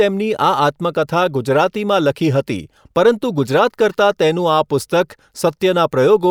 તેમની આ આત્મકથા ગુજરાતીમાં લખી હતી પરંતુ ગુજરાત કરતાં તેનું આ પુસ્તક સત્યના પ્રયોગો